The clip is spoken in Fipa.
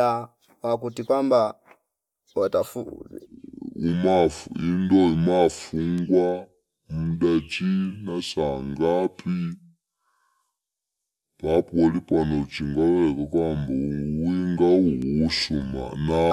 wakuti kwamba watafu umafu indo imafungwa mdaa chi na saa ngapi papo alipo anoli chingaule uke kwambo uwinga huu usuma